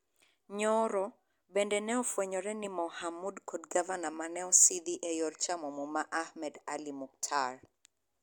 Nyoro, bende ne ofwenyore ni Mohamud kod Gavana mane osidhi e yor chamo muma Ahmed Ali Muktar